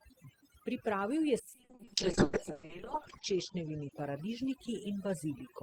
Pripravil je sendviče z mocarelo, češnjevimi paradižniki in baziliko.